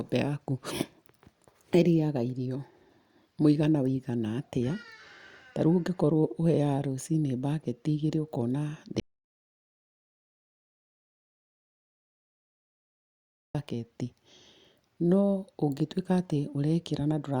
ng'ombe yaku ĩrĩaga irio mũigana ũigana atĩa, tarĩu ũngĩkorwo ũheaga rũcini baketi igĩrĩ ũkona baketi. No ũngĩtuĩka atĩ ũrekĩra na